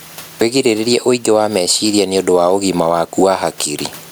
wĩgirĩrĩrie ũingĩ wa mecirĩa nĩũndũ wa ũgima waku wa hakiri